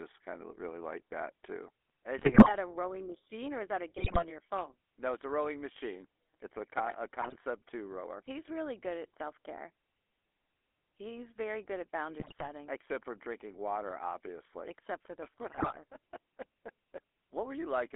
just kind of really like that too. Anything is else? Is that a rowing machine or is that a game on your phone? No, it's a rowing machine. It's a, okay. a concept two rower. He's really good at self care. He's very good at boundary setting. Except for drinking water, obviously. Except for the water. What were you like